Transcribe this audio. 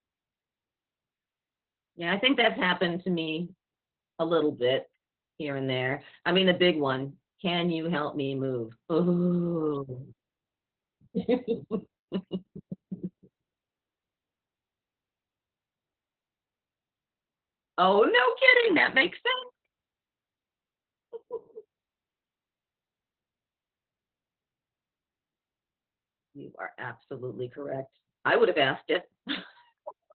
yeah, I think that's happened to me a little bit here and there. I mean, the big one. Can you help me move? Oh, oh, no kidding. That makes sense. You are absolutely correct. I would have asked it.